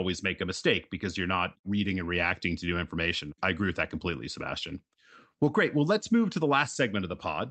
always make a mistake because you're not reading and reacting to new information. I agree with that completely, Sebastian. Well, great. Well, let's move to the last segment of the pod.